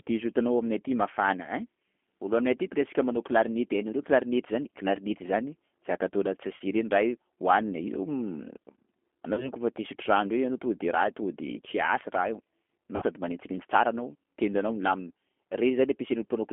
aty zio, hitanao aminay aty mafana ein, olo aminay aty presque manao clarinette, hainareo clarinette zany clarinette zany zaka atao anaty sachet reny raha io, hoanina io, mm anao koafa te hisotro rano reny tonga de kiasy raha io, anao sady manintsinintsy tsara anao, tendanao milamina, reny zany ampiasainy mpanao